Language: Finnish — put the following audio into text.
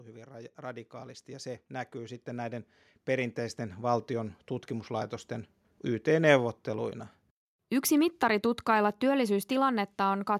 hyvin radikaalisti ja se näkyy sitten näiden perinteisten valtion tutkimuslaitosten YT-neuvotteluina. Yksi mittari tutkailla työllisyystilannetta on